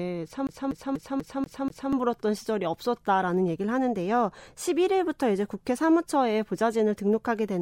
찬바람 불었던 시절이 없었다라는 얘기를 하는데요. 11일부터 이제 국회 사무처에 보좌진을 등록하게